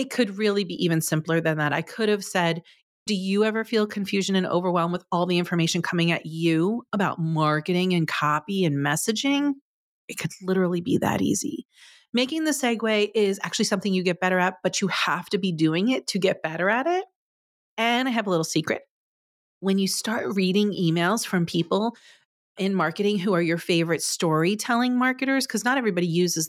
it could really be even simpler than that. I could have said, do you ever feel confusion and overwhelm with all the information coming at you about marketing and copy and messaging? It could literally be that easy. Making the segue is actually something you get better at, but you have to be doing it to get better at it. And I have a little secret. When you start reading emails from people in marketing who are your favorite storytelling marketers, because not everybody uses